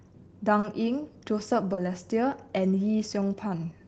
Dan Ying Joseph Balestier and Yee Siew Pun